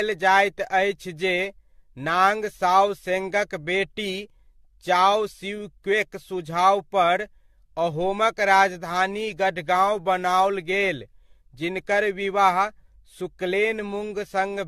जाइत अछि जे नाङ्ग साओ सेंगक बेटी, चाओ सिउ क्वेक सुझावपर अहोमक राजधानी गढगाँव बनाओल गेल जिनकर विवाह सुक्लेनमुंग सङ्ग